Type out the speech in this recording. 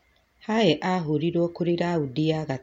Haye ahũrirũo kure raoundi ya